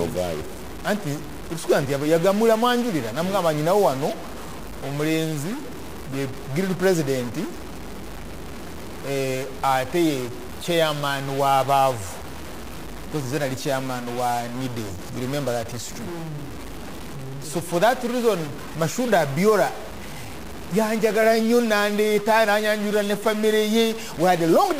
novaayo anti sikuza nti yagamula mwanjulira namugamba nyinawo wano omulenzi ye grid president eh, ate ye chairman w'abaavu nze nali chairman wa nide you remember that history hmm. so for that reason mashuda biora yanjagala nnyo nandeeta nanyanjulira ne famire ye we had a long